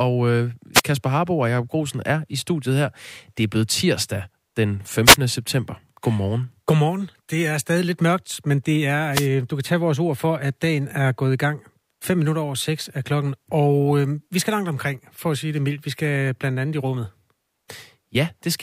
Og øh, Kasper Harbo og Jacob Grosen er i studiet her. Det er blevet tirsdag den 15. september. Godmorgen. Godmorgen. Det er stadig lidt mørkt, men det er øh, du kan tage vores ord for, at dagen er gået i gang. 5 minutter over 6 er klokken, og øh, vi skal langt omkring, for at sige det mildt. Vi skal blandt andet i rummet. Ja, det